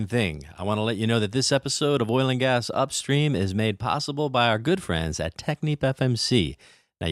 thing, I want to let you know that this episode of Oil and Gas Upstream is made possible by our good friends at Technip FMC. Now,